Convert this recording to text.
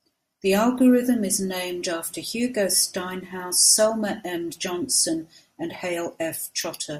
The algorithm is named after Hugo Steinhaus, Selmer M. Johnson and Hale F. Trotter.